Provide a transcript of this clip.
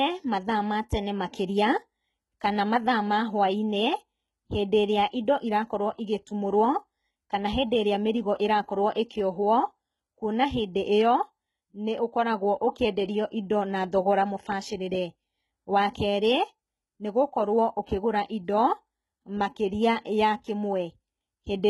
mathaa ma tene makĩria kana mathaa ma hwaĩ-inĩ, hĩndĩ ĩrĩa indo irakorwo igĩtumũrwo kana hĩndĩ ĩrĩa mĩrigo ĩrakorwo ĩkĩohwo, kwona hĩndĩ ĩyo nĩ ũkoragwo ũkĩenderio indo na thogora mũbacĩrĩre. Wa kerĩ, nĩ gũkorwo ũkĩgũra indo makĩria ya kĩmwe. Hĩndĩ